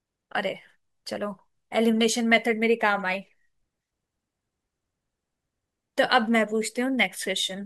अरे चलो elimination method मेरी काम आई तो अब मैं पूछती हूँ नेक्स्ट क्वेश्चन